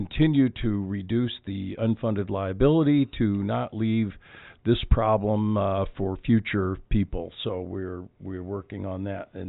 continue to reduce the unfunded liability to not leave this problem uh, for future people. So we're we're working on that, and